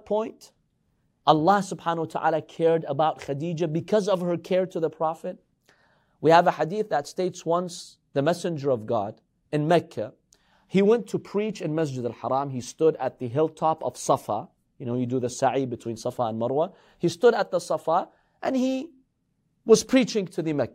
point? Allah subhanahu wa ta'ala cared about Khadija because of her care to the Prophet. We have a hadith that states once the Messenger of God in Mecca, he went to preach in Masjid al Haram. He stood at the hilltop of Safa. You know, you do the sa'i between Safa and Marwa. He stood at the Safa and he was preaching to the